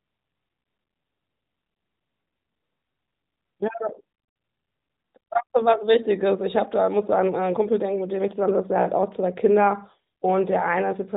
Was Wichtiges. Ich hab da, musste an äh, einen Kumpel denken, mit dem ich zusammen sitze. Der hat auch zwei Kinder. Und der eine ist jetzt